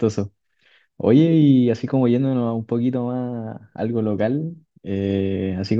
chistoso. Oye, y así como yéndonos a un poquito más a algo local, eh, así